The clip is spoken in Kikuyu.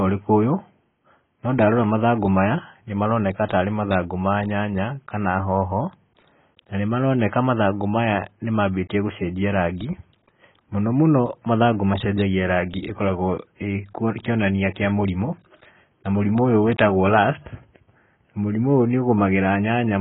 ũrĩkũ ũyũ, no ndarora mathangũ nĩ maronekka tarĩ mathangũ ma nyanya kana hoho, na nĩmaroneka mathangũ maya nĩ mambĩtie gũcenjia rangi, mũno mũno mathangũ macenjagia rangi ĩkoragwo ĩ kĩonania kĩa mũrimũ, na mũrimũ ũyũ wĩtagwo lust, na mũrimũ ũyũ nĩ ũgũmagĩra nyanya